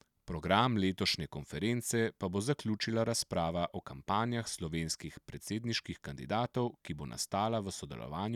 Program letošnje konference pa bo zaključila razprava o kampanjah slovenskih predsedniških kandidatov, ki bo nastala v sodelovanju